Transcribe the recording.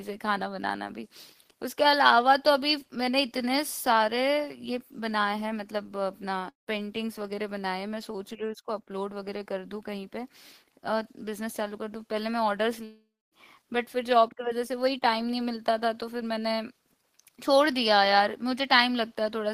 है खाना बनाना भी उसके अलावा तो अभी मैंने इतने सारे ये बनाए हैं मतलब अपना पेंटिंग्स वगैरह बनाए हैं। मैं सोच रही हूँ इसको अपलोड वगैरह कर दूँ कहीं पे बिजनेस चालू कर दूँ पहले मैं ऑर्डर्स बट फिर जॉब की वजह से वही टाइम नहीं मिलता था तो फिर मैंने छोड़ दिया यार मुझे टाइम लगता है थोड़ा